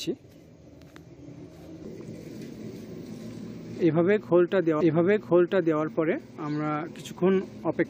এভাবে খোলটা দেওয়ার পরে আমরা কিছুক্ষণ অপেক্ষা